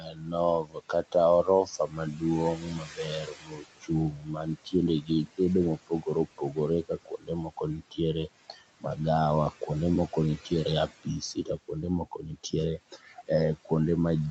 Novotel kata orofa maduong' maber mochung' mantie gedo mopogore opogore. Ka kuonde moko ntiere magawa, kuonde moko ntiere apisi, to kuonde moko nitiere kuonde ma